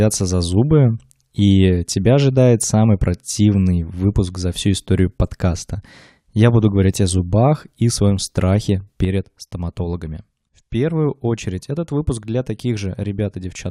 взяться за зубы, и тебя ожидает самый противный выпуск за всю историю подкаста. Я буду говорить о зубах и своем страхе перед стоматологами первую очередь этот выпуск для таких же ребят и девчат,